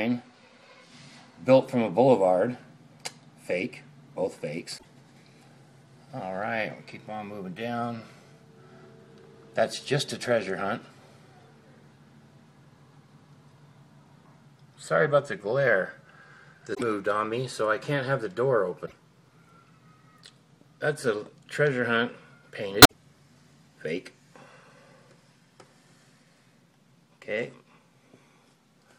built from a boulevard. Fake, both fakes. All right, we'll keep on moving down. That's just a treasure hunt. Sorry about the glare. The moved on me, so I can't have the door open. That's a treasure hunt painted. Fake. Okay.